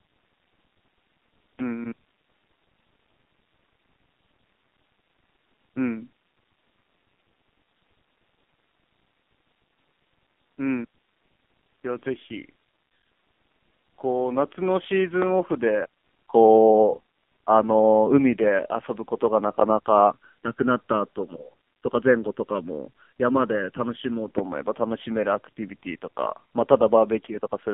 うんうんうんうんうんいやぜひこう夏のシーズンオフでこうあの海で遊ぶことがなかなかなくなった後もとか前後とかも山で楽しもうと思えば楽しめるアクティビティとか、まあ、ただバーベキューとかす